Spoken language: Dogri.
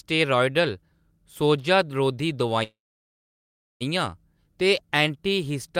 स्टेरॉयडल सोजा-रोधी दोआइयां ते एंटीहिस्टामाइन